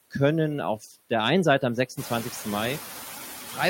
können, auf der einen Seite am 26. Mai freiwillig